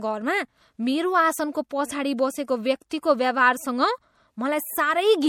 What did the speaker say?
मेरो आसनको पछाडि बसेको व्यक्तिको व्यवहारसँग मलाई साह्रै